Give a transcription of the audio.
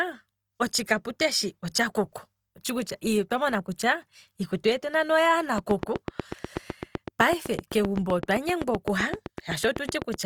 otshikapute shi otsha kuku, otwa monakutya, iikutu yetu nani oyaha nakuku, payife kegumbo otwa nyengwa okuha,